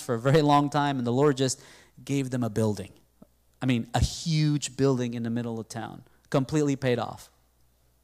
for a very long time, and the Lord just gave them a building. I mean, a huge building in the middle of town, completely paid off.